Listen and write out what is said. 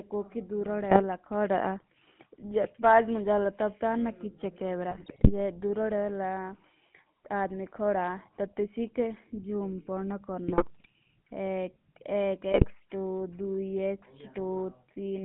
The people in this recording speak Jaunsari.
कुनी डर्दे होला या जे टू पस होला खोड़ा होल टू चेच जाओ एएसआई भी या जे कुनी डरदे होला टू ज़ूम कोरना पोडना 4x, 5x, या 6x होन। या जे जड़ै होला दुर